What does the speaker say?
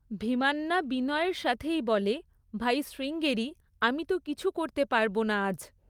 ভীমান্না বিনয়ের সাথেই বলে, "ভাই শ্রীঙ্গেরি, আমি তো কিছু করতে পারব না আজ"।